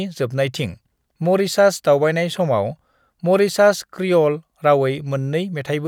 जोबनायथिं Mauritius दावबायनाय समाव Mauritius Creole रावै मोननै मेथाइबो